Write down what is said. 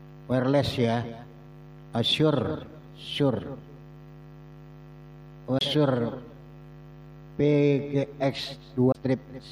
wireless ya, uh, sure, sure, wireless sure PGX strip